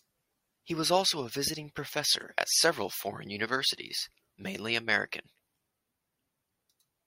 He was also a visiting professor at several foreign universities, mainly American.